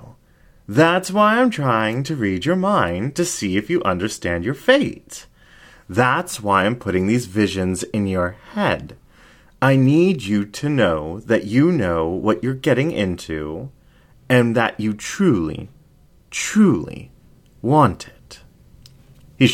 That's why I'm trying to read your mind to see if you understand your fate. That's why I'm putting these visions in your head. I need you to know that you know what you're getting into and that you truly, truly want it. He